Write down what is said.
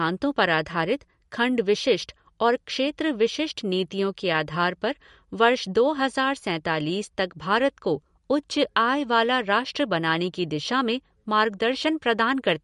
पर आधारित खंड विशिष्ट और क्षेत्र विशिष्ट नीतियों के आधार पर वर्ष दो हज़ार सैंतालीस तक भारत को उच्च आय वाला राष्ट्र बनाने की दिशा में मार्गदर्शन प्रदान करता